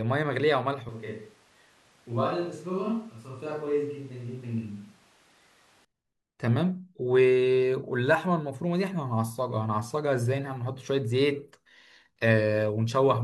مية مغلية او ملح وكده وبعد ما تسلقها هتصفيها كويس جدا جدا جدا تمام و... واللحمة المفرومة دي احنا هنعصجها هنعصجها ازاي إن احنا هنحط شوية زيت آه ونشوح